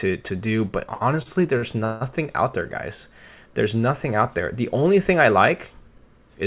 to, to do? But honestly, there's nothing out there, guys. There's nothing out there. The only thing I like is